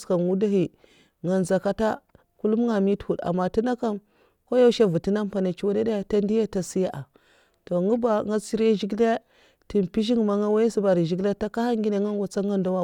dazhkan wudahi nga nzèy nkèta kullum nga myi ntè hwudh; aman ntè nga kam koywashw mvutunga umpènna ntsuwadada ntè ndiya ntè siyya an'nguba nga ntsirinya zhigilè a'ntèn mpèz'nga man nga nwoya saba arai zhigilèn; ntèkhayèh nga ngwots nga ndwa ah